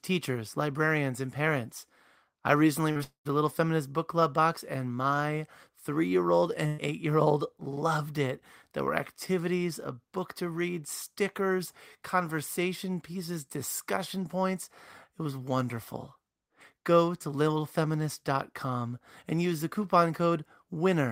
teachers, librarians, and parents. I recently received a Little Feminist Book Club box, and my three year old and eight year old loved it. There were activities, a book to read, stickers, conversation pieces, discussion points. It was wonderful go to littlefeminist.com and use the coupon code WINNER